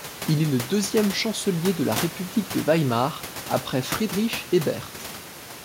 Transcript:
Il est le deuxième chancelier de la république de Weimar après Friedrich Ebert.